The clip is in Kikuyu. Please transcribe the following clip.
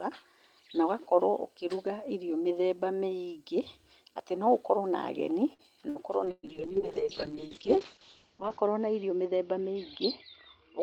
na ũgakorwo ũkĩruga irio mĩthemba mĩingĩ. Atĩ no ũkorwo na ageni, na ũkorwo na irio nĩ mĩthemba mĩingĩ. Wakorwo na irio mĩthemba mĩingĩ,